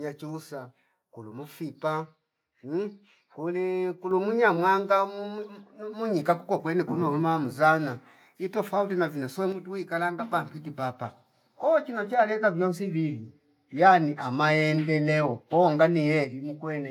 chusa kulu mufipa mhh kuli kulu munya mwanga mmhh niu munyi ka kukokweno kunyo luma mzana itofauti na vina soe mutuwi kalangapa kuchi papa ko chino chaleta viyonsi vivyo yani ama endeleo ko ngani yelimu kwenelo